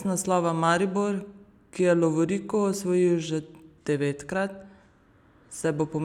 naslova Maribor, ki je lovoriko osvojil že devetkrat, se bo